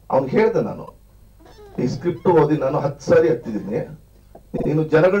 ಅವನು ಹೇಳ್ದೆ ನಾನು ಈ ಸ್ಕ್ರಿಪ್ಟ್ ಓದಿ ನಾನು ಹತ್ತು ಸಾರಿ ಹತ್ತಿದ್ದೀನಿ ನೀನು ಜನಗಳನ್ನ